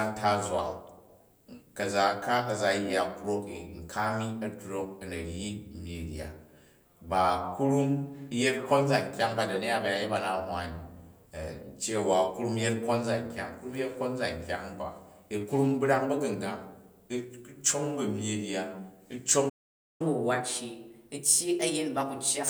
tazwa ka̱za ka a̱ za yiya a̱ krok ni nka a̱ni a̱ ni drok a̱ na̱ ryi myyi rya. Ba krum yet konzan kyang ba, da̱nmi ya ji bayanyet bana n hywa ni cewa krum yet konzan kyang, krum yet konmzan kyang ba. Krum brang ba̱gu̱ngang, u cong bu myyi rya, u̱ cong bu wwal shi, u̱ tyyi ayin bna ku iyyi